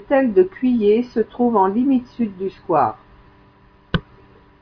L’Hôtel de Cuillé se trouve en limite sud du square.